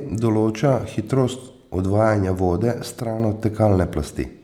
določa hitrost odvajanja vode stran od tekalne plasti.